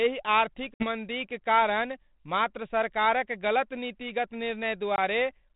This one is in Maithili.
एहि आर्थिक मन्दीक कारण मात्र सरकारक गलत नीतिगत निर्णय द्वारे